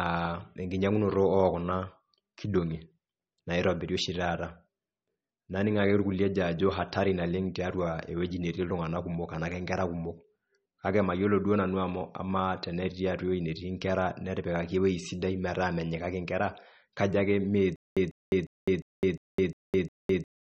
aa enkinyang'unoto ookuna kidong'i naitobiri oshi taata naning' ake ilkuliek ejo ajo hatari naleng' tiatua ewji natii iltung'ana kumok enaki inkera kumok, kake mayolo duo ake nanu amuu amaa tenetii atua eweji netii inkera netipikaki ewi sidai metaa menyikaki inkera, kajo ake cs[myths]cs